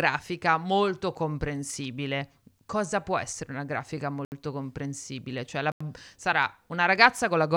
grafica molto comprensibile. Cosa può essere una grafica molto comprensibile? Cioè la, sarà una ragazza con la